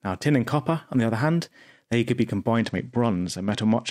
Now, tin and copper, on the other hand, they could be combined to make bronze, a metal much